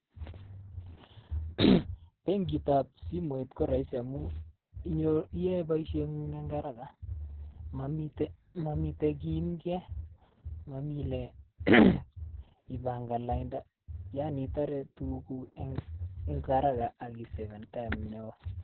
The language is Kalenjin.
Benkitab simet ko raisi amun iyoe boisiengung eng haraka, mamitei kiimkei, mami ipangan lainda yaani itaare tuguuk eng haraka aki sefen time neo.